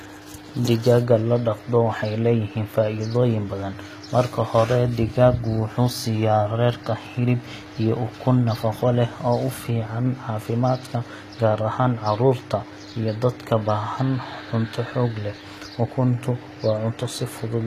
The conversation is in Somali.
Digaagga la dhaqdo waxay leeyihiin faa’iidooyin badan. Marka hore, digaaggu wuxuu siyaa reerka hilib iyo ukun nafaqo leh oo u fiican caafimaadka, gaar ahaan carruurta iyo dadka baahan cunto xoog leh. Ukuntu waa cunto si fudud